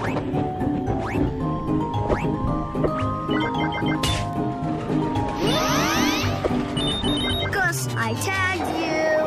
Gus, I tagged you.